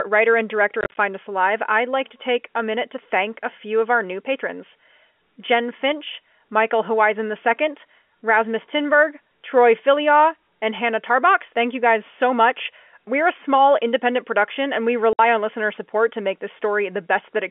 writer and director of Find Us Alive. I'd like to take a minute to thank a few of our new patrons Jen Finch, Michael Horizon II, Rasmus Tinberg, Troy Filiaw, and Hannah Tarbox. Thank you guys so much. We're a small independent production and we rely on listener support to make this story the best that it